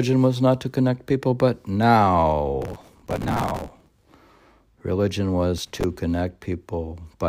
Religion was not to connect people, but now, but now. Religion was to connect people, but